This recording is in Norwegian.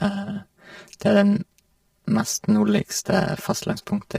Det er den mest nordligste fastlandspunktet